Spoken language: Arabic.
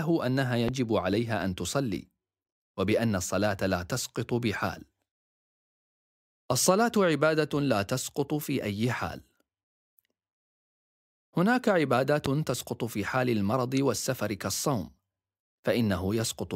أنها يجب عليها أن تصلي، وبان الصلاه لا تسقط بحال الصلاه عباده لا تسقط في اي حال هناك عبادات تسقط في حال المرض والسفر كالصوم فانه يسقط